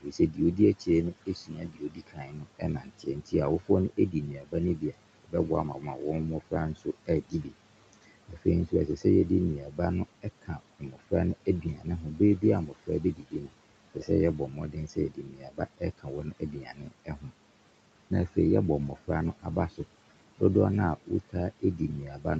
Ɛfiri sɛ deɛ ɔdi akyire no sua deɛ ɔdi kan no ɛnanteɛ. Nti awofoɔ ɛdi nnuaba no bi a ɛbɛboa ama mmɔfra no nso adi bi. Afei nso ɛsɛ sɛ yɛde nnuaba no ɛka mmɔfra no aduane ho. Berɛ biara mmɔfra no bɛdidi no ɛsɛ sɛ yɛbɔ mmɔden sɛ yɛde nnuaba ɛka wɔn aduane ho. Afei yɛbɔ mmɔfra no aba so, dodoɔ no a wɔdi nnuaba